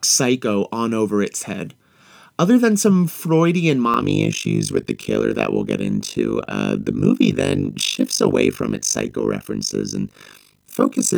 psycho on over its head. Other than some Freudian mommy issues with the killer that we'll get into, uh, the movie then shifts away from its psycho references and focuses